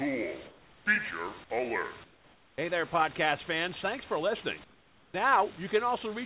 Cool Feature Alert. Hey there, podcast fans. Thanks for listening. Now, you can also reach